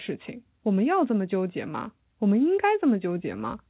事情。我们要这么纠结吗？我们应该这么纠结吗？